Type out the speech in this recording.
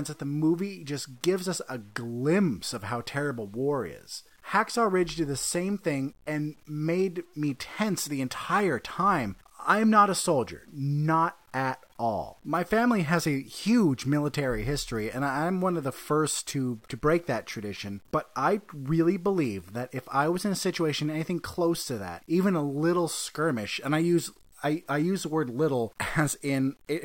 that the movie just gives us a glimpse of how terrible war is. Hacksaw Ridge did the same thing and made me tense the entire time. I am not a soldier, not at all. My family has a huge military history, and I'm one of the first to, to break that tradition. But I really believe that if I was in a situation anything close to that, even a little skirmish, and I use I, I use the word little as in it